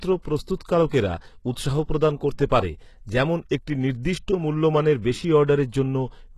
প্রস্তুতকারকেরা উৎসাহ প্রদান করতে পারে, যেমন একটি নির্দিষ্ট মূল্যমানের বেশি অর্ডারের জন্য,